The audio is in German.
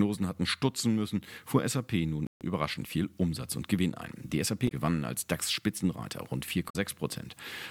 hatten stutzen müssen, fuhr SAP nun überraschend viel Umsatz und Gewinn ein. Die SAP-Aktien gewannen als DAX-Spitzenreiter rund 4,6 Prozent.